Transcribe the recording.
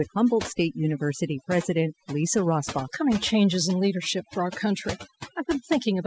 with Humboldt State University President Lisa Rossbacher. upcoming changes in leadership for our country, I've been thinking